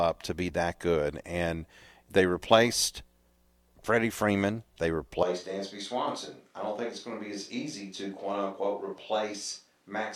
up to be that good? And they replaced Freddie Freeman. They replaced Dansby Swanson. I don't think it's going to be as easy to quote unquote replace Max